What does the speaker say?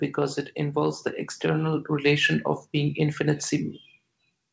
because it involves the external relation of being infinitesimal.